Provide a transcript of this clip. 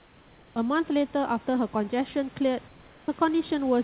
a month later after her congestion cleared her condition